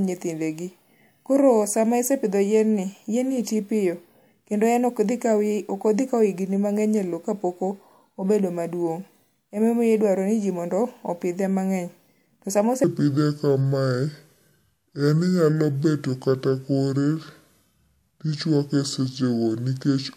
nyithinde gi, koro sama isepidho yien ni yien ni ti piyo kendo en ok odhi kawo higni mang'eny elo kapok mobedo maduong, emo miyo idwaro ni ji mondo opidhe mang'eny, to sama osepidhe kamae en inyalo beto kata kore ti chuake seche go nikech